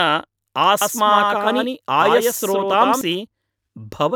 आस्माकानि आयस्रोतांसि